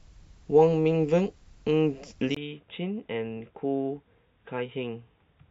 Wong Meng Voon Ng Li Chin and Khoo Kay Hian